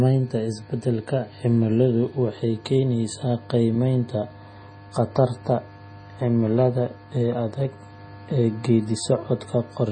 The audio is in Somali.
isbeddelka cimiladu waxay keenaysaa qiimaynta khatarta cimilada ee adag ee geeddi-socodka